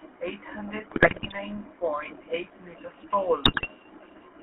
eight hundred twenty nine point eight meters tall.